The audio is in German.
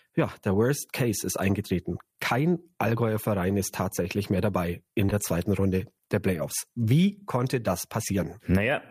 ja, der Worst Case ist eingetreten. Kein Allgäuer Verein ist tatsächlich mehr dabei in der zweiten Runde der Playoffs. Wie konnte das passieren? Naja, wenn ich